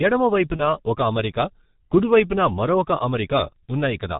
ఎడమవైపున ఒక అమరిక కుడివైపున మరొ ఒక అమరిక ఉన్నాయి కదా.